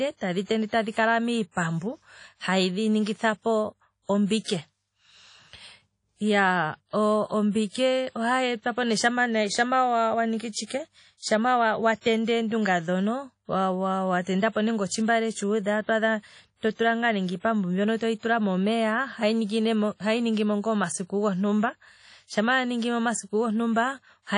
miipambu, aye dhiningithapo ombike, ombike ohahi etwapo nee shampa wa, shampa waningi tshike, shampa wa tende eendunga dhono wa tendapo nande otshimbale tshuudha, totula nande iipambu mbyoka momeya, ohayi ningimo ngaa omasiku gontumba, shampa ya ningi mo omasiku gontumba, ohayi